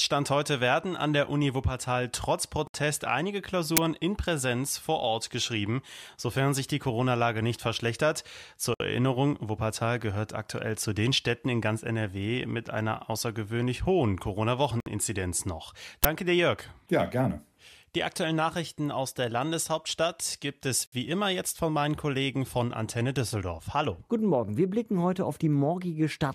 Stand heute werden an der Uni Wuppertal trotz Protest einige Klausuren in Präsenz vor Ort geschrieben, sofern sich die Corona-Lage nicht verschlechtert. Zur Erinnerung, Wuppertal gehört aktuell zu den Städten in ganz NRW mit einer außergewöhnlich hohen Corona-Wocheninzidenz noch. Danke dir, Jörg. Ja, gerne. Die aktuellen Nachrichten aus der Landeshauptstadt gibt es wie immer jetzt von meinen Kollegen von Antenne Düsseldorf. Hallo. Guten Morgen. Wir blicken heute auf die morgige